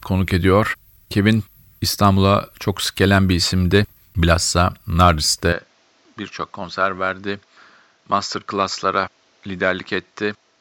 konuk ediyor. Kevin İstanbul'a çok sık gelen bir isimdi. Bilhassa Nardis'te birçok konser verdi. Master Masterclass'lara liderlik etti.